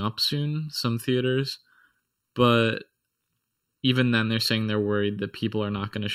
up soon, some theaters, but even then they're saying they're worried that people are not going to